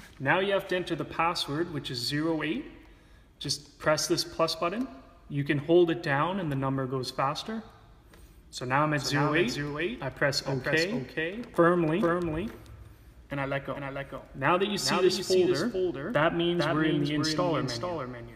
Now you have to enter the password, which is 08. Just press this plus button. You can hold it down and the number goes faster. So now I'm at 08. I press OK firmly and I let go. Now that you see this folder, that means we're in the installer menu.